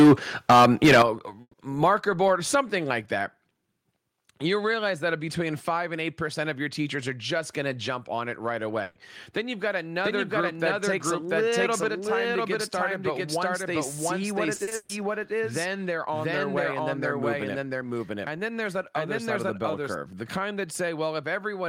um, you know, marker board or something like that. You realize that between 5 and 8% of your teachers are just going to jump on it right away. Then you've got another group that takes a little bit of time to get started, but once they see what it is, then they're on their way and then they're moving it. And then there's that other side of the bell curve, the kind that say, well, if everyone